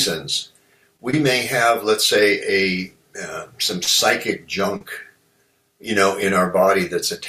reasons, we may have let's say a uh, some psychic junk, you know, in our body that's